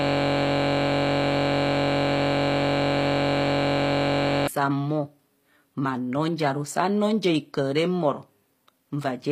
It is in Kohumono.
nyai zaan bho ma je saa roong je hakaha re mbhoro nva je